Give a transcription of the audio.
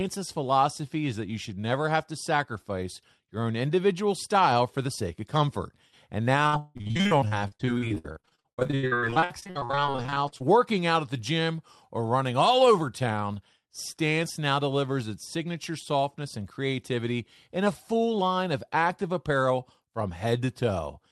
philosophy is that you should never have to sacrifice your own individual style for the sake of comfort. And now you don't have to either. Whether you're relaxing around the house, working out at the gym, or running all over town, Stance now delivers its signature softness and creativity in a full line of active apparel from head to toe.